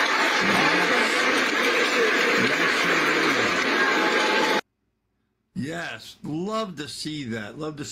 Yes, love to see that. Love to